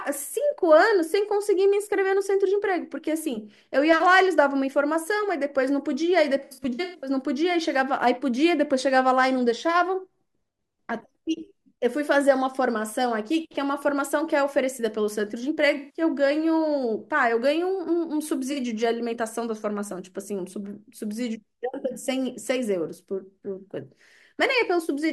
cinco anos sem conseguir me inscrever no centro de emprego. Porque, assim, eu ia lá, eles davam uma informação, aí depois não podia, aí depois podia, depois não podia, aí chegava, aí podia, depois chegava lá e não deixavam. Até que Eu fui fazer uma formação aqui, que é uma formação que é oferecida pelo centro de emprego, eu ganho, pá, eu ganho um, um- um subsídio de alimentação da formação, tipo assim, um sub- subsídio de janta de 100, 6 euros por, por coisa. Mas nem é pelo subsídio,